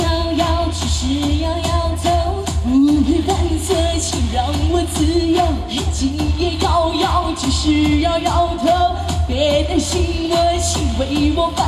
让我自由，今夜摇摇，只是摇摇头。别担心，我心为我烦